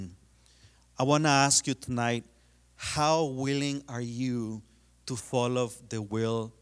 I want to ask you tonight how willing are you to follow the will